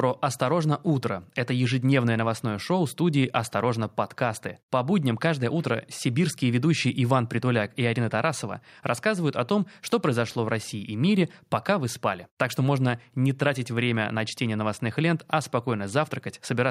про «Осторожно утро». Это ежедневное новостное шоу студии «Осторожно подкасты». По будням каждое утро сибирские ведущие Иван Притуляк и Арина Тарасова рассказывают о том, что произошло в России и мире, пока вы спали. Так что можно не тратить время на чтение новостных лент, а спокойно завтракать, собираться